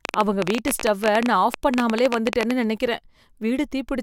அவங்க வீட்டு ஸ்டவ்வ நான் ஆஃப் பண்ணாமலே வந்துட்டேன்னு நினைக்கறேன். வீடு தீப்பிடிச்சுட்டா